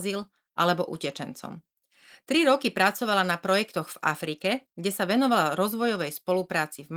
azyl alebo utečencom. Tri roky pracovala na projektoch v Afrike, kde sa venovala rozvojovej spolupráci v